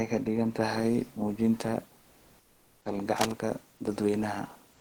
ka dhigan tahay muujinta kalgacalka dadweynaha?